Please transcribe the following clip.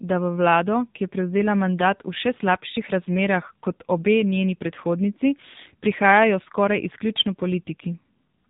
da v vlado, ki je prevzela mandat v še slabših razmerah kot obe njeni predhodnici, prihajajo skoraj izključno politiki.